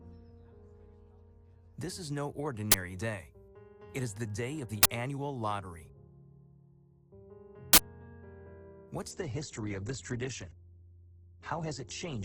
This is no ordinary day. It is the day of the annual lottery. What's the history of this tradition? How has it changed